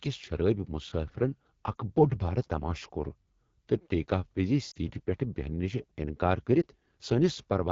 أکس شرٲبۍ مسٲفرن اکھ بوٚڑ بارٕ تماشہٕ کوٚر تہٕ ٹیک آف وز سیٖٹہ پیٹھ بہنہٕ نش انکار کٔرتھ سٲنس پروازس